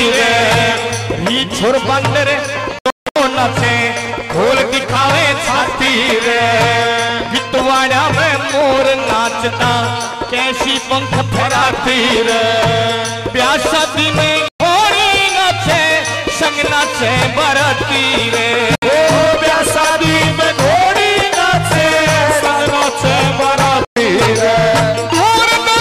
रे ही छुर बंदर दोनों नाचे खोल दिखावे छाती रे बितवाड़ा में मोर नाचता कैसी पंख फहराती रे प्यासा शादी में घोड़ी नाचे संग नाचे बरती रे